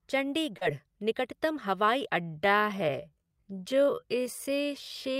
चंडीगढ़ निकटतम हवाई अड्डा है जो इसे